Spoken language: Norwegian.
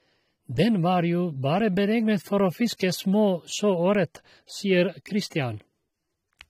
Den var jo bare beregnet for å fiske små sjøøret, sier Christian.